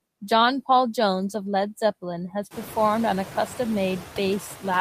John Paul Jones of Led Zeppelin has performed on a custom-made bass lap